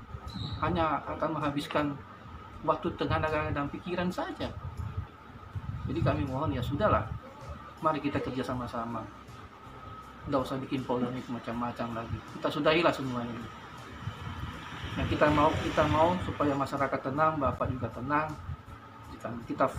hanya akan menghabiskan waktu tenaga dan pikiran saja jadi kami mohon ya sudahlah mari kita kerja sama-sama nggak usah bikin polemik macam-macam lagi kita sudahilah semuanya nah kita mau kita mau supaya masyarakat tenang, Bapak juga tenang. Kita, kita